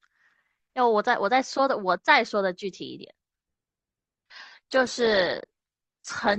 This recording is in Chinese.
要我再我再说的，我再说的具体一点，就是曾